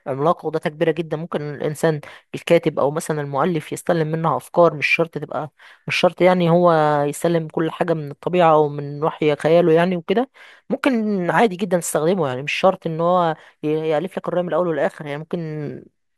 عملاقه وداتا كبيره جدا ممكن الانسان الكاتب او مثلا المؤلف يستلم منها افكار مش شرط تبقى مش شرط يعني هو يستلم كل حاجه من الطبيعه او من وحي خياله يعني وكده ممكن عادي جدا تستخدمه يعني مش شرط ان هو ي- يالف لك الروايه من الاول والاخر يعني ممكن